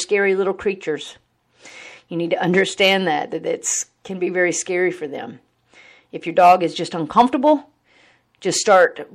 scary little creatures. You need to understand that, that it can be very scary for them. If your dog is just uncomfortable, just start